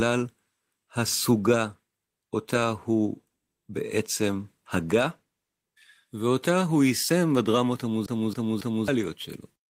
הסוגה אותה הוא בעצם הגה, ואותה הוא יישם בדרמות המוזיקליות שלו.